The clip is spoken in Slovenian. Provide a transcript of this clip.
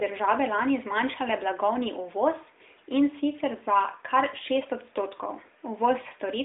države lani zmanjšale blagovni uvoz, in sicer za kar šest odstotkov, uvoz storitev